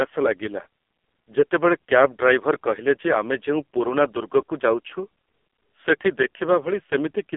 ନିରାଶ ଲାଗିଲା, ଯେତେବେଳେ କ୍ୟାବ୍ ଡ୍ରାଇଭର କହିଲେ ଯେ ଆମେ ଯେଉଁ ପୁରୁଣା ଦୁର୍ଗକୁ ଯାଉଛୁ, ସେଠି ଦେଖିବା ଭଳି ସେମିତି